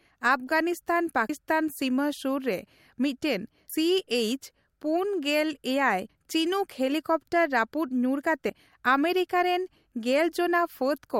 ᱟᱯᱷᱜᱟᱱᱤᱥᱛᱷᱟᱱᱼᱯᱟᱠᱤᱥᱛᱷᱟᱱ ᱥᱤᱢᱟᱹ ᱥᱩᱨ ᱨᱮ ᱢᱤᱫᱴᱮᱱ ᱥᱤ ᱤᱭᱪᱼ᱔᱗ ᱪᱤᱱᱩᱠ ᱦᱮᱞᱤᱠᱟᱯᱴᱟᱨ ᱨᱟᱹᱯᱩᱫ ᱧᱩᱨ ᱠᱟᱛᱮ ᱟᱢᱮᱨᱤᱠᱟ ᱨᱮᱱ ᱜᱮᱞᱡᱚᱱᱟ ᱯᱷᱟᱹᱫᱽ ᱠᱚ